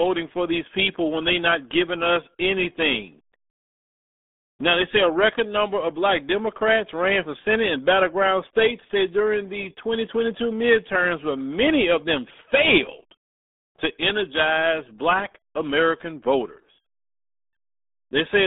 voting for these people when they not giving us anything? Now they say a record number of black Democrats ran for Senate in battleground states during the 2022 midterms, but many of them failed to energize black American voters. They say